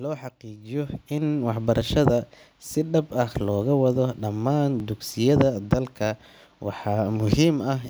loo xaqiijiyo in waxbarashada si dhab ah looga wado dhammaan dugsiyada dalka, waxaa muhiim ah